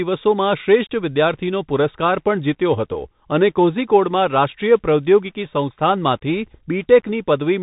દિવસોમાં શ્રેષ્ઠ વિદ્યાર્થીનો પુરસ્કાર પણ જીત્યો હતો અને કોઝિકોડમાં રાષ્ટ્રીય પ્રૌદ્યોગિકી સંસ્થાનમાંથી બી.ટેક.ની પદવી